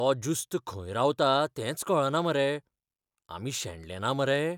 तो ज्युस्त खंय रावता तेंच कळना मरे. आमी शेणले ना मरे?